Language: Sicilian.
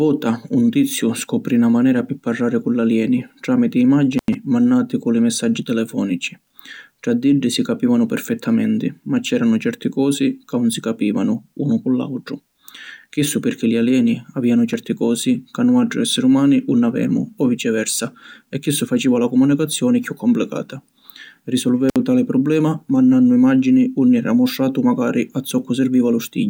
vota un tiziu scoprì na manera pi parrari cu l’alieni tramiti imagini mannati cu li messaggi telefonici. Tra d’iddi si capivanu perfettamenti ma c’eranu certi cosi ca ‘un si capivanu unu cu l’autru. Chissu pirchì li alieni avianu certi cosi ca nuatri esseri umani ‘un avemu o viceversa e chissu faciva la comunicazioni chiù complicata. Risolveru tali problema mannannu imagini unni era mustratu macari a zoccu sirviva lu stigghiu.